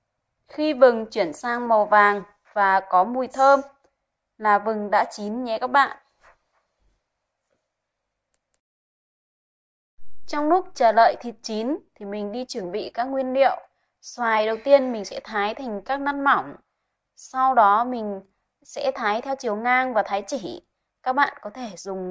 Khi vừng chuyển sang màu vàng và có mùi thơm là vừng đã chín nhé các bạn. Trong lúc chờ đợi thịt chín thì mình đi chuẩn bị các nguyên liệu. Xoài đầu tiên mình sẽ thái thành các nát mỏng. Sau đó mình sẽ thái theo chiều ngang và thái chỉ các bạn có thể dùng